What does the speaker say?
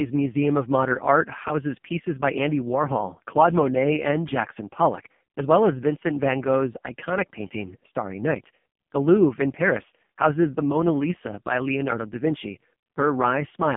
Museum of Modern Art houses pieces by Andy Warhol, Claude Monet, and Jackson Pollock, as well as Vincent van Gogh's iconic painting, Starry Night. The Louvre in Paris houses the Mona Lisa by Leonardo da Vinci, her wry smile